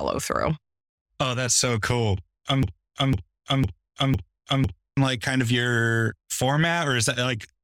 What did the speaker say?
follow through. Oh, that's so cool. I'm on like kind of your format or is that like,